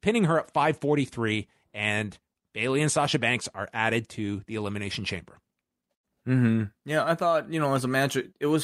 pinning her at 543. And Bayley and Sasha Banks are added to the Elimination Chamber. Mm-hmm. Yeah, I thought you know as a match it, was